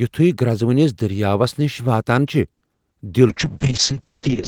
یُتھوٕے گرٛزونِس دریاوس نِش واتان چھِ ،دِل چُھ بیہ سۭتۍ تیز